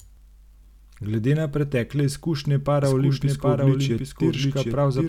Glede na pretekle izkušnje paraolimpijsko odličje Tirška pravzaprav